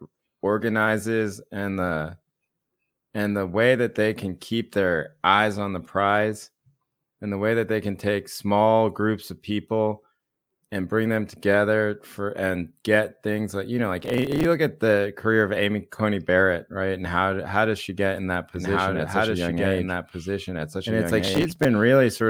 organizes and the and the way that they can keep their eyes on the prize and the way that they can take small groups of people and bring them together for and get things like you know like a, you look at the career of Amy Coney Barrett right and how how does she get in that position at such a young age and it's like she's been really sort